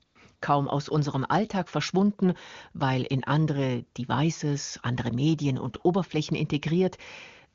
Kaum aus unserem Alltag verschwunden, weil in andere Devices, andere Medien und Oberflächen integriert,